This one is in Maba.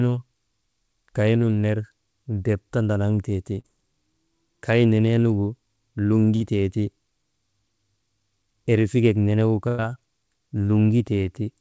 kay nun ner drep ta ndanaŋtee ti, kay neneenugu luŋuteeti, erfikek nenegu kaa luŋutee ti,